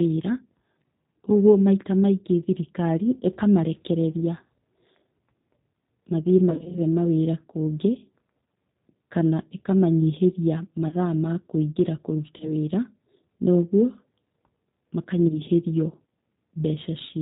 wĩra, ũguo maita maingĩ thirikari ĩkamarekereria mathiĩ magethe mawĩra kũngĩ kana ĩkamanyihĩria mathaa ma kũingĩra kũruta wĩra. Noguo makanyĩhĩrio mbeca